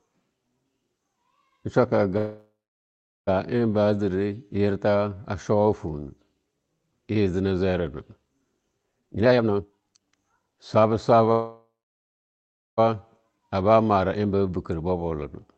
in shwaka gah en ba jir yerta a chuwa tuna, ye a jina zwai yerye na, nya ya yamnana swaba - swaba aba mara en ba bikir babwena,